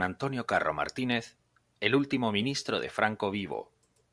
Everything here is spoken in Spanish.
Antonio Carro Martínez, el último ministro de Franco vivo.